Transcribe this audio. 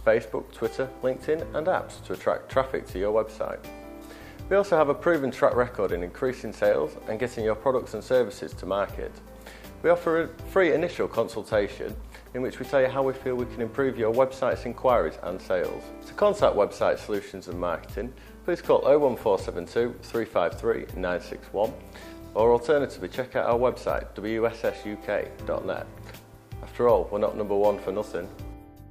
Facebook, Twitter, LinkedIn and apps to attract traffic to your website. We also have a proven track record in increasing sales and getting your products and services to market. We offer a free initial consultation in which we tell you how we feel we can improve your website's inquiries and sales. To contact Website Solutions and Marketing, please call 01472 353 961 or alternatively check out our website wssuk.net. After all, we're not number one for nothing.